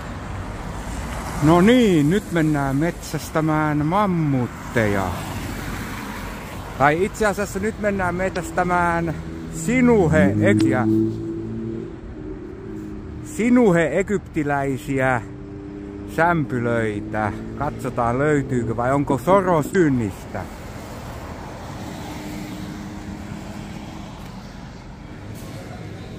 No niin, nyt mennään metsästämään mammutteja. Tai itse asiassa nyt mennään metsästämään sinuhe egyptiläisiä. Sinuhe egyptiläisiä sämpylöitä. Katsotaan löytyykö vai onko Soros myynnistä.